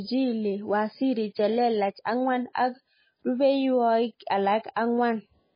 Magufjli waziri chelelach angwan ak rupehwokik alak angwan.